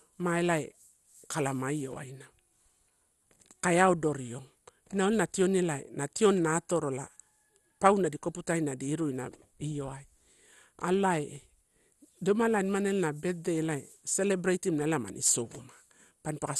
ma elae kalama io waina kai audorio. Inau elana tioni na tioni na atorola pauna di koputaina di iruina ioai, alai domalai nimani ena birthday elae celebratetim-na ela mani soma. Panipaka,